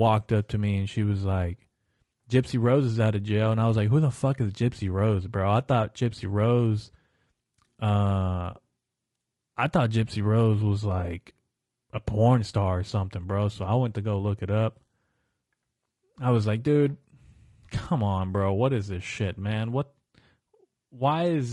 walked up to me and she was like, Gypsy Rose is out of jail. And I was like, who the fuck is Gypsy Rose, bro? I thought Gypsy Rose, uh, I thought Gypsy Rose was like a porn star or something, bro. So I went to go look it up. I was like, dude, come on, bro. What is this shit, man? What why is